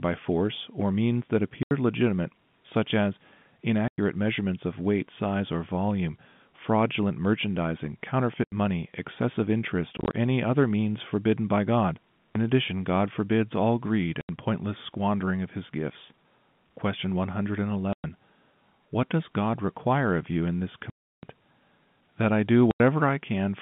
by force or means that appear legitimate, such as inaccurate measurements of weight, size, or volume, fraudulent merchandising, counterfeit money, excessive interest, or any other means forbidden by God. In addition, God forbids all greed and pointless squandering of his gifts. Question 111 What does God require of you in this commandment? that I do whatever I can for